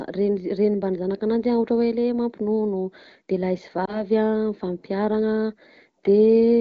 reny reny mbaniny zanakan'anjy a ohatra hoe le mampinono de lahy sy vavy a mifampiaragna de